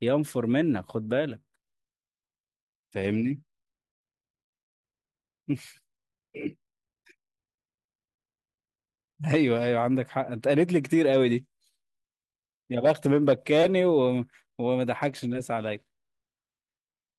ينفر منك خد بالك فاهمني ايوه ايوه عندك حق انت قالت لي كتير قوي دي يا بخت من بكاني و... وما ضحكش الناس عليا